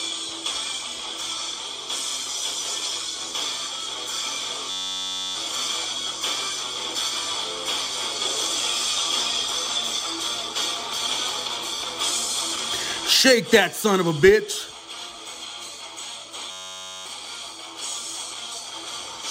Shake that son of a bitch.